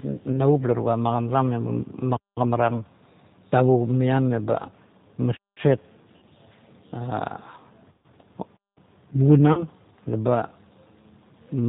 naiut la tugua magamarang tavungup maiam me ba maset bunag la be